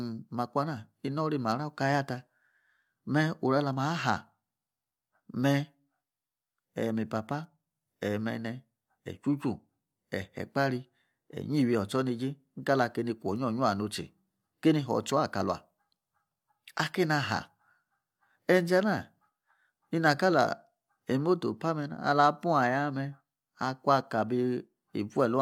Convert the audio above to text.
makwa na ni nori imalor kayata me oru alama haa me eyi nii papa eyi ene eyi tchuu tchuu eyi he ekpari eyi yi iwi otcho heiji kali a'keini ikuu onyua yua hutsi kein hoor otsua kalang. A keini ahaa enze ana iha kala imoto paa me na. Alaa pung aya me akung aka bii ifuel